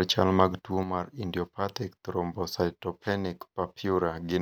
chal mag tuo mar Idiopathic thrombocytopenic purpura gin